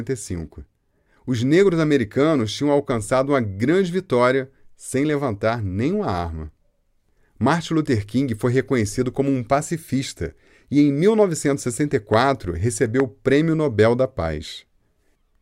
65. Os negros americanos tinham alcançado uma grande vitória sem levantar nenhuma arma. Martin Luther King foi reconhecido como um pacifista e, em 1964, recebeu o Prêmio Nobel da Paz.